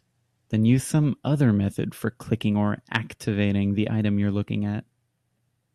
Then use some other method for clicking or "activating" the item you're looking at.